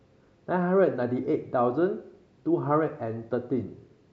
nine hundred ninety eight thousand two hundred and thirteen